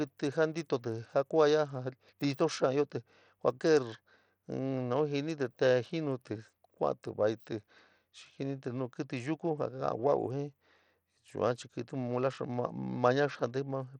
kítíí ja ntitatíí ja kua yua listo xaa iótíí cualquier in nou jíntíti te junutíí kaatíí veetíí chíí jintinti te kítíí yuko. Ja neen yua chíí jentíí yaa kua yua matíí noa níí kitíí ma